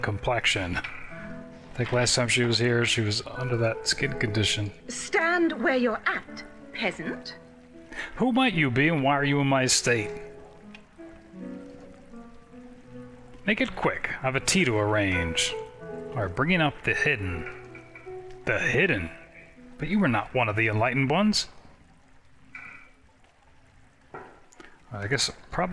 complexion. I think last time she was here, she was under that skin condition. Stand where you're at, peasant. Who might you be, and why are you in my estate? Make it quick. I have a tea to arrange. Or right, bringing up the hidden. The Hidden? But you were not one of the enlightened ones. I guess probably